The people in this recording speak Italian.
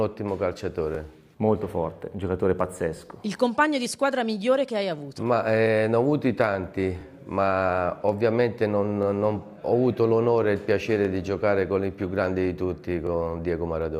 ottimo calciatore. Molto forte, un giocatore pazzesco. Il compagno di squadra migliore che hai avuto? Ma, eh, ne ho avuti tanti, ma ovviamente non, non ho avuto l'onore e il piacere di giocare con il più grande di tutti, con Diego Maradona.